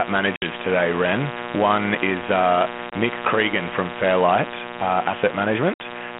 managers today, Ren. One is uh, Nick Cregan from Fairlight uh, Asset Management,